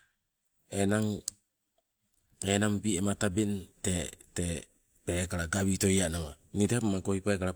enang, enang wi'ema tabeng tee- tee peekala gawitoie nawa. Nii tee umma koi peekala